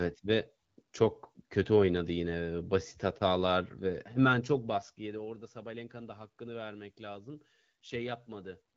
Evet ve çok kötü oynadı yine. Basit hatalar ve hemen çok baskı yedi. Orada Sabalenka'nın da hakkını vermek lazım. Şey yapmadı.